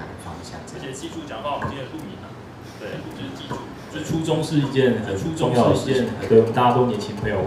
个方向？这些基础讲到我们今天录影了。对，就是基住，就初衷是一件很重要的事情。对，大家都年轻朋友，